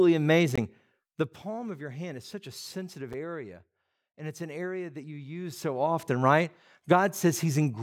amazing. The palm of your hand is such a sensitive area, and it's an area that you use so often, right? God says He's